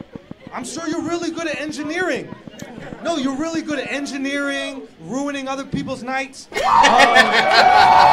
I'm sure you're really good at engineering. No, you're really good at engineering, ruining other people's nights. Um,